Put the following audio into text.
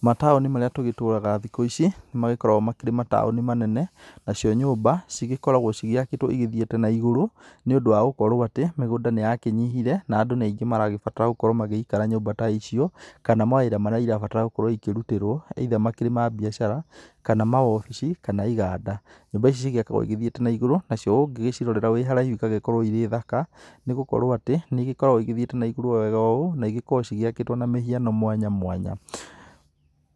Mataũni marĩa tũgĩtũraga thiku ĩcĩ, nĩmakoragwo makĩrĩ mataũni manene, nacio nyũmba cĩkoragwo cĩakitwo ithiĩte na ĩgũrũ nĩũndũ wa gũkorwo atĩ mĩgũnda nĩyakĩnyihire na andũ nĩ aingĩ marabatara gũkorwo magĩikara nyumba ta icio kana mawĩra marĩa ĩrabatara gũkorwo ĩkĩrutĩrwo either makĩrĩ ma biacara kana maobici kana iganda. Nyũmba ici cigĩakagwo igĩthiĩte na ĩgũrũ, nacio ũngĩciĩrorera wĩ haraĩhu igagĩkoragwo ĩrĩ thaka, nĩgũkorwo atĩ nĩigĩkoragwo ithiĩte na igũrũ wega ũũ na igĩkoragwo cia kĩtwo na mĩhiano mwanya mwanya.